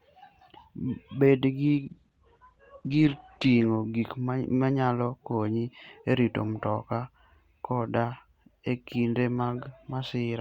Bed gi gir ting'o gik manyalo konyi e rito mtoka koda e kinde mag masira.